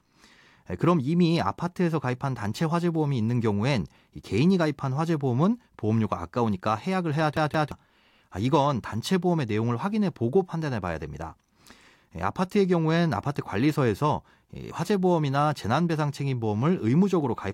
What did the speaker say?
예, 그럼 이미 아파트에서 가입한 단체 화재보험이 있는 경우엔 개인이 가입한 화재보험은 보험료가 아까우니까 해약을 해야 아, 이건 단체 보험의 내용을 확인해 보고 판단해 봐야 됩니다. 예, 아파트의 경우엔 아파트 관리소에서 화재보험이나 재난배상 책임보험을 의무적으로